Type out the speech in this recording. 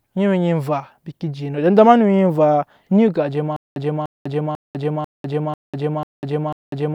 onum onyi emva mbi ke je enɔ dama dama onum onum onyi emvaa eni ogaje ma